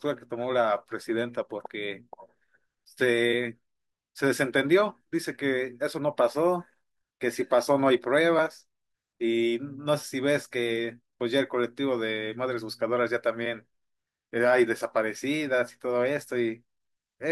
postura que tomó la presidenta porque se se desentendió, dice que eso no pasó, que si pasó no hay pruebas, y no sé si ves que pues ya el colectivo de madres buscadoras ya también eh, hay desaparecidas y todo esto, y